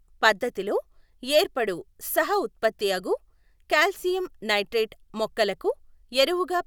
ప్రక్రియపద్ధతిలో ఏర్పడు సహఉత్పత్తి అగు కాల్సియం నైట్రేట్ మొక్కలకు ఎరువుగా